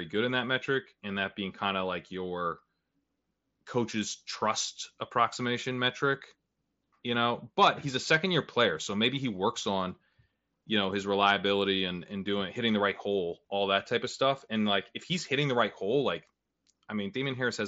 good in that metric, and that being kind of like your coach's trust approximation metric, you know. But he's a second year player, so maybe he works on, you know, his reliability and and doing hitting the right hole, all that type of stuff. And like if he's hitting the right hole, like I mean, Damien Harris has